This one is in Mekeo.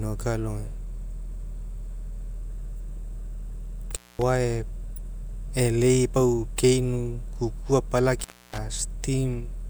einoka alogaina. O'oae e'elei pau keinu kuku apala steam